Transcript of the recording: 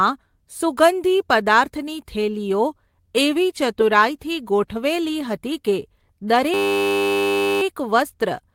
સુગંધી પદાર્થની થેલીઓ એવી ચતુરાઈથી ગોઠવેલી હતી કે, દરેક વસ્ત્ર